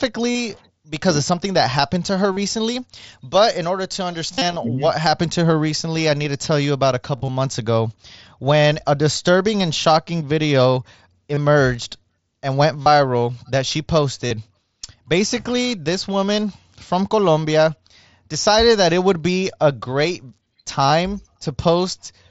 specifically because of something that happened to her recently. But in order to understand mm-hmm. what happened to her recently, I need to tell you about a couple months ago when a disturbing and shocking video emerged and went viral that she posted. Basically, this woman from Colombia decided that it would be a great time to post